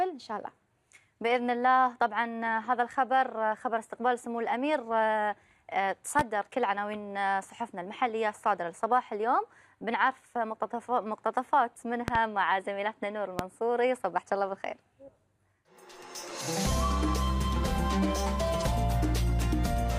إن شاء الله بإذن الله طبعا هذا الخبر خبر استقبال سمو الأمير آه، تصدر كل عناوين صحفنا المحلية الصادرة لصباح اليوم بنعرف مقتطفات منها مع زميلتنا نور المنصوري صبحت الله بالخير